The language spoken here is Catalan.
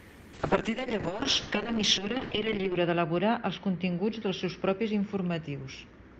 A partir de llavors cada emissora era lliure d'elaborar els continguts dels seus propis informatius.